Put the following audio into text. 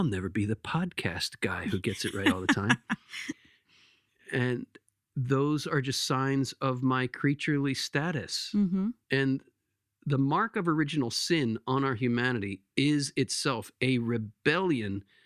never be the podcast guy who gets it right all the time. and those are just signs of my creaturely status. Mm-hmm. And the mark of original sin on our humanity is itself a rebellion